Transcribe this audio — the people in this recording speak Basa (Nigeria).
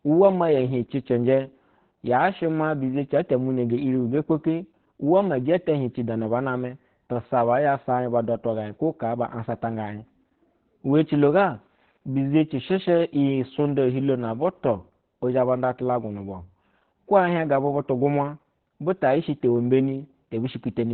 Unwa ma ehi cinje yashɛ maa bezeci ata man imune ge iri buga, lepeke sulamadita hio ci da na baname tusa bazhe sa id ba eluazhime ig ko haa ba antasanga, cilo gabize ci sheshɛ msunda hilo na butu zha nda tu gumua bi ta yashɛ te membeni tebu shiree teni